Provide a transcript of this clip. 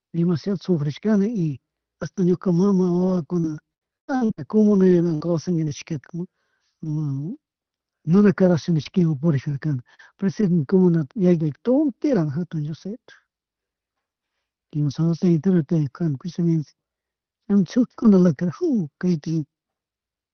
demasiado sufrishkani y hasta ñuka mama wawakuna, kanka comunerawan caswsangui, nishkakakuna karshka mishkiwan purijarkani presideente comunapi yawku, tonterami jatun dios yayito. Quimsha wata enterota ñu jani presidencia, chaymantaka shuk carajo kaytik,